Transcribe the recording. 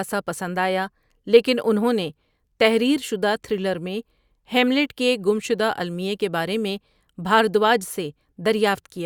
پسند آیا، لیکن انہوں نے تحریر شدہ تھرلر میں ہیملیٹ کے گمشدہ المیے کے بارے میں بھاردواج سے دریافت کیا۔